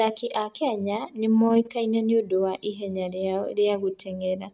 Athaki a Kenya nĩ moĩkaine nĩ ũndũ wa ihenya rĩao rĩa gũteng'era.